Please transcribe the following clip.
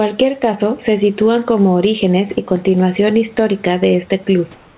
cualquier caso, se sitúan como orígenes y continuación histórica de este club.